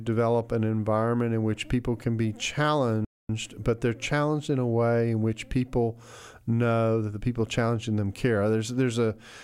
develop an environment in which people can be challenged, but they're challenged in a way in which people know that the people challenging them care. Uh, there's there's a